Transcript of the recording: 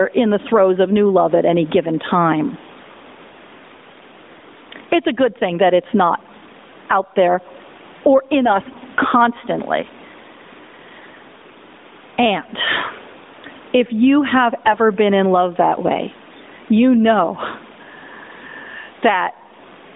in the throes of new love at any given time. It's a good thing that it's not out there or in us constantly. And if you have ever been in love that way, you know that